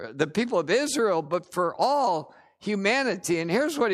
the people of Israel, but for all humanity. And here's what he